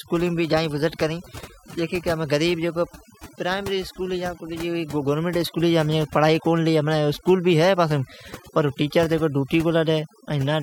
اسکولیم بھی جائین وزٹ کرین۔ غریب جکو پرائیمری اسکولیم گورمئینٹ جی اسکولیم۔ کو تیچر ڈوٹی کونی لا ڈی ائین نا